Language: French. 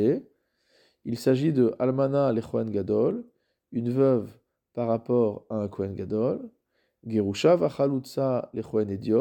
Il s'agit de Almana al Gadol, une veuve par rapport à un Kohen Gadol, ediot,